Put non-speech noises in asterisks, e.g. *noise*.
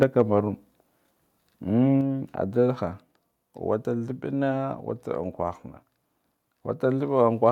kameroon *hesitation* adalha watu thabbe na wata unkwakha na wata thabbe unkwakha